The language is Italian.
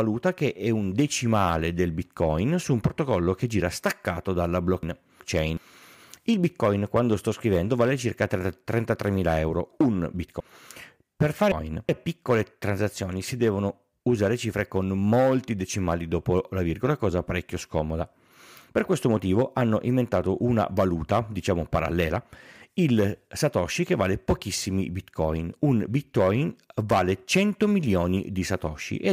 valuta che è un decimale del Bitcoin su un protocollo che gira staccato dalla blockchain. Il bitcoin quando sto scrivendo vale circa 33.000 euro, un bitcoin. Per fare piccole transazioni si devono usare cifre con molti decimali dopo la virgola, cosa parecchio scomoda. Per questo motivo hanno inventato una valuta, diciamo parallela, il Satoshi che vale pochissimi bitcoin. Un bitcoin vale 100 milioni di Satoshi ed